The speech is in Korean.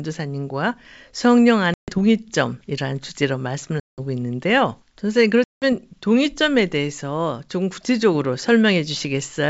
전도사님과 성령 안의 동의점이라는 주제로 말씀을 나누고 있는데요. 전사님 그렇다면 동의점에 대해서 조금 구체적으로 설명해 주시겠어요?